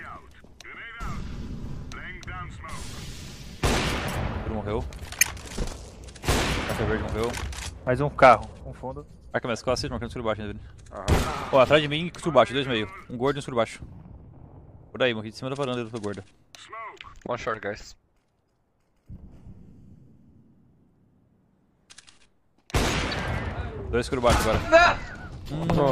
Morreu. Café verde morreu. Mais um carro, um fundo. Marca minhas costas, marcando baixo, né, velho. Ah. Ó, oh, atrás de mim, escuro baixo, dois meio. Um gordo e um escuro baixo. Por aí, morri de cima da varanda do gordo. One short, guys. Dois escuro baixo agora. Não!